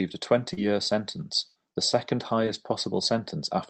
a twenty-year sentence, the second highest possible sentence after